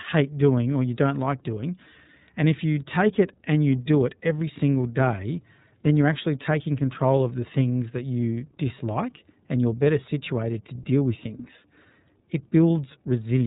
hate doing or you don't like doing, and if you take it and you do it every single day, then you're actually taking control of the things that you dislike and you're better situated to deal with things. It builds resilience.